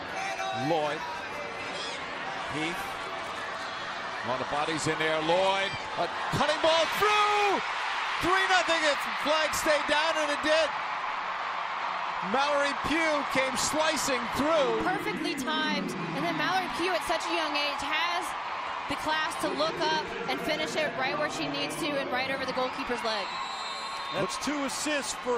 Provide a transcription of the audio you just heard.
Lloyd. Heath. A lot of bodies in there. Lloyd. A cutting ball through. 3 nothing. If flag stayed down, and it did. Mallory Pugh came slicing through. Perfectly timed. And then Mallory Pugh at such a young age has the class to look up and finish it right where she needs to and right over the goalkeeper's leg. That's two assists for